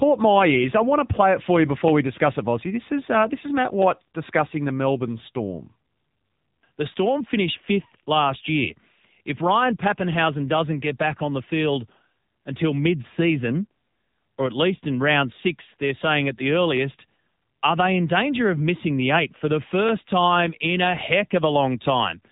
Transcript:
caught my ears. I want to play it for you before we discuss it, Vossi. This is uh, this is Matt Watt discussing the Melbourne Storm. The Storm finished fifth last year. If Ryan Papenhuyzen doesn't get back on the field until mid-season, or at least in round six, they're saying at the earliest, are they in danger of missing the eight for the first time in a heck of a long time?